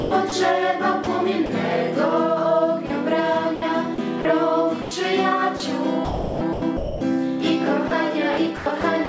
potrzeba płomiennego.